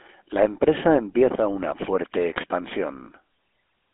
la empresa empieza una fuerte expansión.